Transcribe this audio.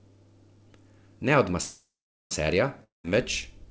Ne od maserja, temveč ...